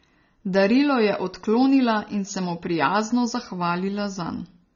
Darilo je odklonila in se mu prijazno zahvalila zanj.